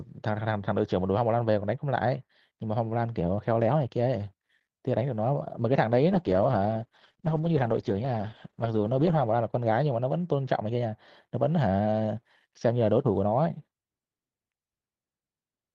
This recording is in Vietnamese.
thằng thằng thằng, thằng đội trưởng của đội Hoa Mộc Lan về còn đánh không lại ấy. nhưng mà Hoa Mộc Lan kiểu khéo léo này kia ấy thì đánh được nó mà cái thằng đấy là kiểu hả nó không có như thằng đội trưởng nha mặc dù nó biết Hoa Bảo là con gái nhưng mà nó vẫn tôn trọng này kia nha nó vẫn hả xem như là đối thủ của nó ấy.